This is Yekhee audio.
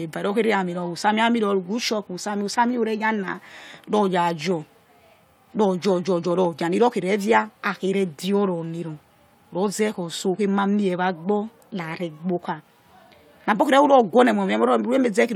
vare re ror khe ya̱ ami ro̱ or sami or your who sure who sami whosami rure ya̱ na̱ ri o̱ ya your ro your yor your ri ro̱ via ni ro khe revia ha khe re edior ro ni roh roze khi emi ha̱ mie vha agbor rare gbokha na biokhere ri ror que or ni̱ emor mi eh meh or ri mor who̱ re̱ me̱ zeh khi khi